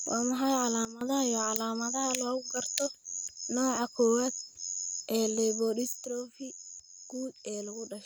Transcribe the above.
Waa maxay calaamadaha iyo calaamadaha lagu garto nooca kowaad ee lipodystrophy guud ee lagu dhasho?